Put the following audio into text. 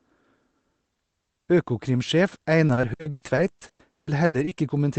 Økokrim-sjef Einar Høgetveit vil heller ikke kommentere